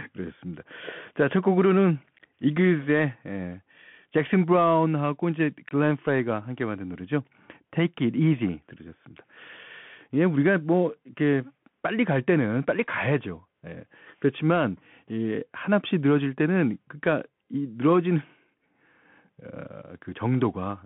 그렇습니다. 자, 첫 곡으로는 이글스의 예, 잭슨 브라운하고 이제 글렌 프레이가 함께 만든 노래죠. Take It Easy 들으셨습니다. 예, 우리가 뭐 이렇게 빨리 갈 때는 빨리 가야죠. 예. 그렇지만 이 한없이 늘어질 때는 그러니까 이 늘어지는 어, 그 정도가